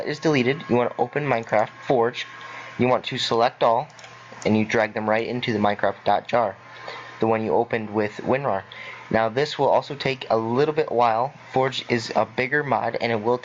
is deleted you want to open Minecraft Forge you want to select all and you drag them right into the minecraft.jar the one you opened with WinRAR. Now this will also take a little bit while. Forge is a bigger mod and it will